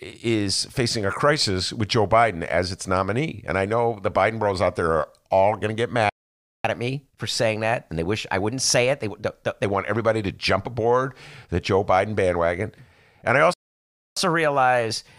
is facing a crisis with Joe Biden as its nominee, and I know the Biden bros out there are all going to get mad at me for saying that, and they wish I wouldn't say it. They they want everybody to jump aboard the Joe Biden bandwagon, and I also realize